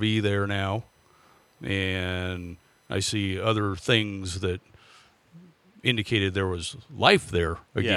there now. And I see other things that indicated there was life there again,